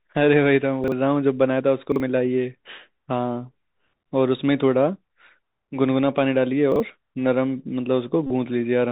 अरे वही तो मैं बोल रहा हूँ जो बनाया था उसको मिलाइए हाँ और उसमें थोड़ा गुनगुना पानी डालिए और नरम मतलब उसको गूंथ लीजिए आराम